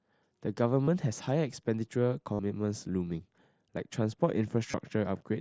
the government has higher expenditure commitments looming like transport infrastructure upgrades